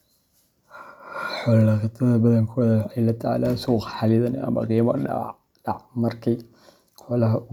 xola daqataada badhi waxee la tacalan dac marki